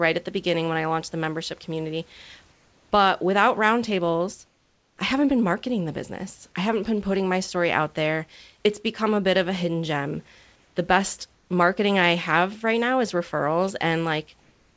right at the beginning when I launched the membership community. But without roundtables, I haven't been marketing the business. I haven't been putting my story out there. It's become a bit of a hidden gem. The best marketing I have right now is referrals and like